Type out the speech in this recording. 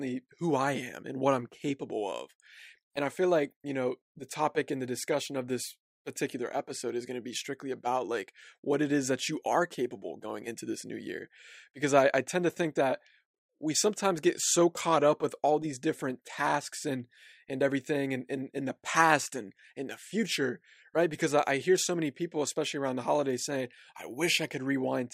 who I am and what I'm capable of. And I feel like, you know, the topic and the discussion of this particular episode is going to be strictly about like what it is that you are capable going into this new year. Because I, I tend to think that we sometimes get so caught up with all these different tasks and and everything and in, in, the past and in the future right because I, I hear so many people especially around the holidays saying i wish i could rewind